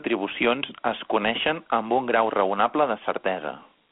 atribucions es coneixen amb un grau raonable de certesa.